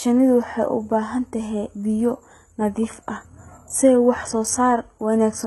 Shinnidu waxay u baahan tahay biyo nadiif ah si ay wax soo saar wanaagsan